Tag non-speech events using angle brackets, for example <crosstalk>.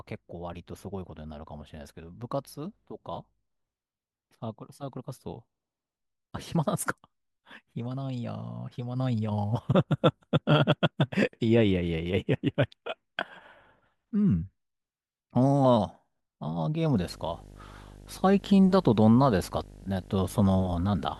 結構割とすごいことになるかもしれないですけど、部活とかサークル、サークル活動あ、暇なんですか <laughs> 暇なんやー、暇なんやー。<laughs> いやいやいやいやいやいや。うん。ああ、ああ、ゲームですか。最近だとどんなですかえっと、その、なんだ。